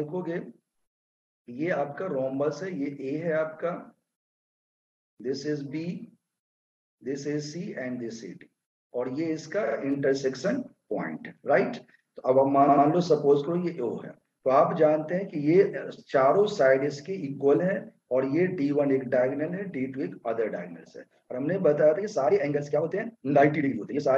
देखोगे ये आपका रोमबस है ये ए है आपका this is B this is C and this is D और ये इसका इंटरसेक्शन पॉइंट राइट तो अब आप मान लो सपोज करो ये ओ है तो आप जानते हैं कि ये चारों साइड इसके इक्वल है और ये D1 एक डायगनल है D2 एक अदर डायगनल है और हमने बताया था ये सारे एंगल्स क्या होते हैं 90 डिग्री होते हैं ये सारे